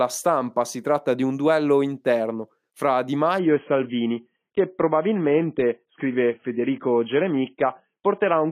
la stampa si tratta di un duello interno fra Di Maio e Salvini, che probabilmente, scrive Federico Geremicca, porterà un